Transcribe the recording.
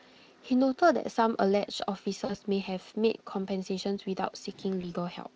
he noted that some alleged officers may have made compensations without seeking legal help